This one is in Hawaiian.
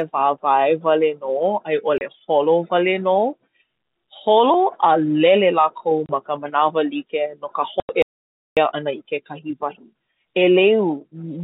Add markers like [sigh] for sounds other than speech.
wāwae wale nō a i ʻole holo wale nō. Holo a lele lākou ma ka manawa like no ka hōʻea ʻana i kekahi wahi. ʻEleu, [hesitation]